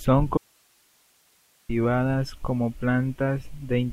Son cultivadas como plantas de